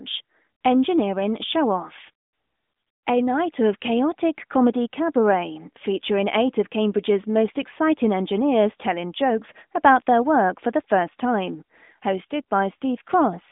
Engineering Show Off. A night of chaotic comedy cabaret featuring eight of Cambridge's most exciting engineers telling jokes about their work for the first time, hosted by Steve Cross,